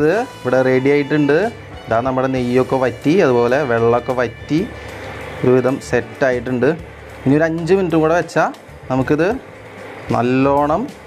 ഇവിടെ റെഡി ആയിട്ടുണ്ട് ഇതാ നമ്മുടെ നെയ്യൊക്കെ വറ്റി അതുപോലെ വെള്ളമൊക്കെ വറ്റി ഒരുവിധം സെറ്റായിട്ടുണ്ട് ഇനി ഒരു അഞ്ച് മിനിറ്റും കൂടെ വെച്ചാൽ നമുക്കിത് നല്ലോണം